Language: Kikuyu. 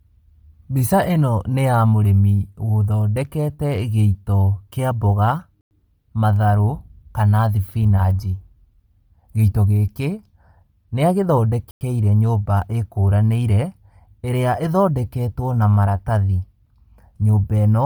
Mbica ĩno nĩ ya mũrĩmi ũthondekete gĩito kĩa mboga, matharũ kana thibinaji. Gĩito gĩkĩ nĩagĩthondekeire nyũmba ĩkũranĩire, ĩrĩa ĩthondeketwo na maratathi. Nyũmba ĩno